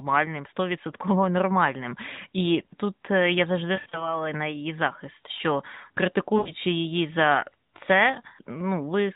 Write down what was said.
нормальним, стовідсотково нормальним. І тут е, я завжди ставала на її захист, що критикуючи її за це ну ви